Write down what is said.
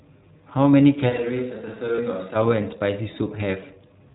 How Many Calories Does A Serving of Sour and Spicy Soup Have